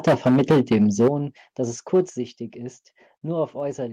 vermittelt dem Sohn, dass es kurzsichtig ist, nur auf